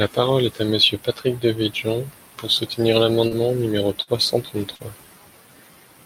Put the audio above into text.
La parole est à Monsieur Patrick Devedjian, pour soutenir l’amendement numéro trois cent trente-trois.